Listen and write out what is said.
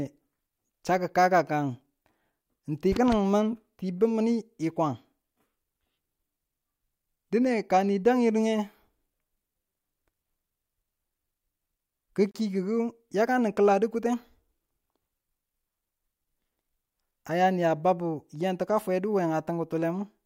chakku kakang ng tin kinin min ng ti bin minu kwan dine ka ng dan mine, ki̱ kikuku ya ka nin kiladu kuten aya niya babu yantu ka fwedu we tin kutulenu